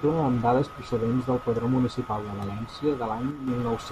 amb dades procedents del Padró Municipal de València de l'any mil nou-cents